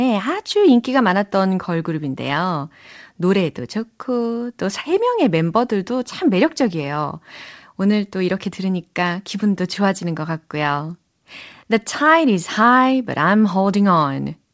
아주 인기가 많았던 걸그룹인데요. 노래도 좋고 또 3명의 멤버들도 참 매력적이에요. 오늘 또 이렇게 들으니까 기분도 좋아지는 것 같고요. The tide is high, but I'm holding on.